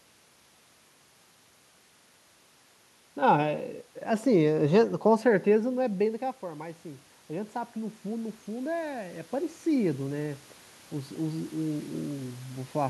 Ah, é- assim, a gente- com certeza não é bem daquela forma, mas sim, a gente sabe que no fundo, no fundo é, é parecido, né? Os, os, o, o- vou falar